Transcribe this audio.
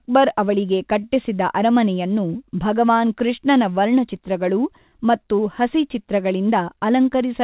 ಅಕ್ಬರ್ ಅವಳಿಗೆ ಕಟ್ಟಿಸಿದ ಅರಮನೆಯನ್ನು ಭಗವಾನ್ ಕೃಷ್ಣನ ವರ್ಣಚಿತ್ರಗಳು ಮತ್ತು ಹಸಿಚಿತ್ರಗಳಿಂದ ಅಲಂಕರಿಸಲಾಗಿತ್ತು.